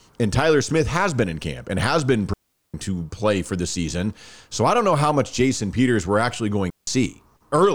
And Tyler Smith has been in camp and has been to play for the season. So I don't know how much Jason Peters we're actually going see early,